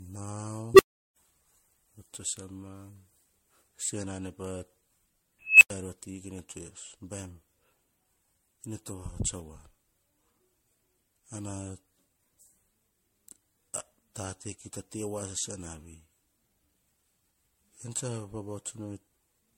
nao vuts sasama kes sanane pa ar vati. Kene tsoe baim! Ane to vahot avoan, ar na tate kita te voasasa na vei. An tsa vavahots noma